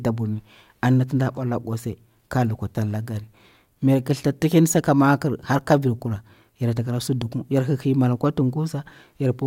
ata burni anti nɗa bwata linga ƙosai ni kikari. Mi yarƙi thoti ata heni tun saka makir har ka rir kura yara ta kira su ɗuku, yar hihi mal akwa tunkusa, yar po